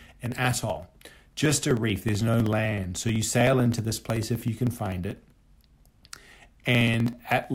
an atoll, just a reef, there's no land. So, you sail into this place if you can find it. And at